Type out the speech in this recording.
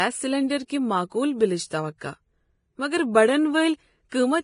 gas cylinder کہ معقول بلٕچ توقع، مگر بڑن وٲلۍ قیمت